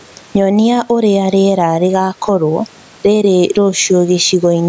Nyonia ũrĩa rĩera rĩgaakorũo rĩrĩ rũciũ gĩcigo-inĩ